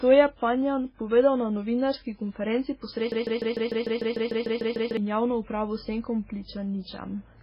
To je Panjan povedal na novinarski konferenci po srečanju in javno upravo Senkom Pličaničem.